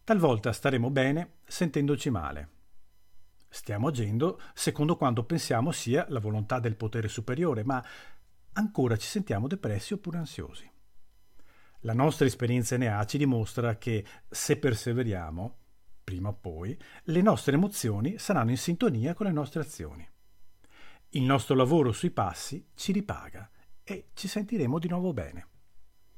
Talvolta staremo bene sentendoci male. Stiamo agendo secondo quanto pensiamo sia la volontà del potere superiore, ma ancora ci sentiamo depressi oppure ansiosi. La nostra esperienza NA ci dimostra che se perseveriamo prima o poi, le nostre emozioni saranno in sintonia con le nostre azioni. Il nostro lavoro sui passi ci ripaga e ci sentiremo di nuovo bene.